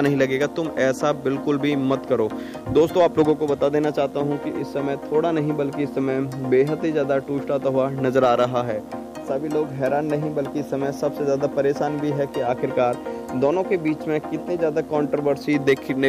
नहीं लगेगा तुम ऐसा बिल्कुल भी मत करो दोस्तों आप लोगों को बता देना चाहता हूँ कि इस समय थोड़ा नहीं बल्कि इस समय बेहद ही ज़्यादा टूटता हुआ नज़र आ रहा है सभी लोग हैरान नहीं बल्कि इस समय सबसे ज़्यादा परेशान भी है कि आखिरकार दोनों के बीच में कितनी ज़्यादा कंट्रोवर्सी देखने